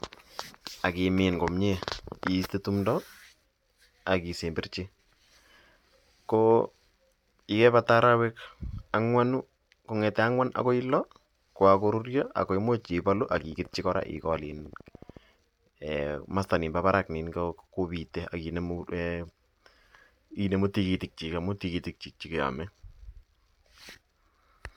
ak imin komnyee iste timdo ak isemberchi, ko yebata arowek ang'wanu kong'ete ang'wan akoi loo ko kokorurio ak ko imuch iketyi kora ikol iin komosto ng'o nimbo barak kobite ak inemu tikitikyik amun tikitik chekeome.